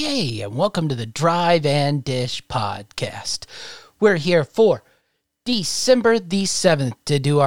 Hey, and welcome to the Drive and Dish podcast. We're here for December the 7th to do our